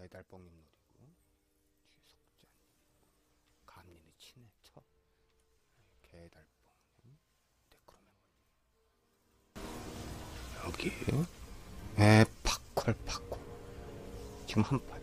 개달뽕님 노리고 뒤 석자님 감님이 친해 쳐 개달뽕님 데크로메모님 여기 에 예, 파컬 파콜 지금 한